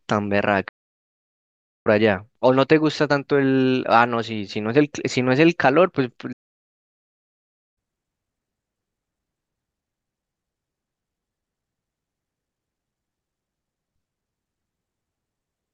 tan berraca. por allá. O no te gusta tanto el. Ah, no, sí, si no es el, si no es el calor, pues le